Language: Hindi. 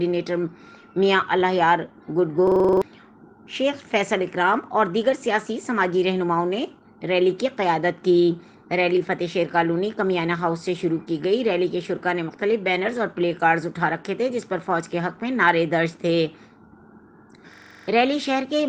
कोऑर्डिनेटर मियाँ अल्लाह गुडगोर शेख फैसल इकराम और दीगर सियासी समाजी रहनुमाओं ने रैली की क़्यादत की रैली फतेह शेर कॉलोनी कमियाना हाउस से शुरू की गई रैली के शुरा ने मुख्तलि बैनर्स और प्ले कार्ड्स उठा रखे थे जिस पर फौज के हक में नारे दर्ज थे रैली शहर के